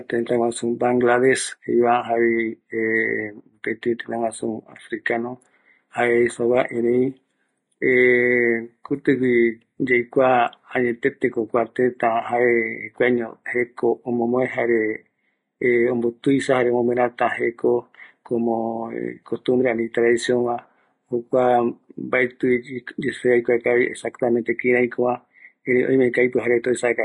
jare